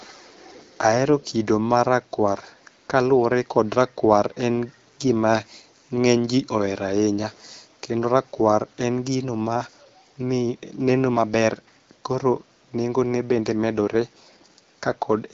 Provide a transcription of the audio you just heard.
Ahero kido marakwar. Kaluwore kod rakwar en gima ng'eny ji ohero ahinya. Kendo rakwar en gino ma neno maber, koro nengo ne bende medore ka kod